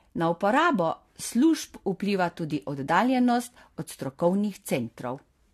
Na uporabo služb vpliva tudi oddaljenost od strokovnih centrov.